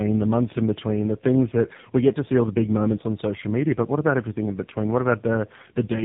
the months in between, the things that we get to see all the big moments on social media. But what about everything in between? What about the the days